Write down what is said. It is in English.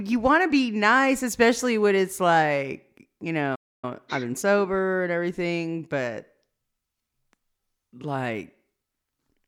you want to be nice, especially when it's like you know I've been sober and everything, but like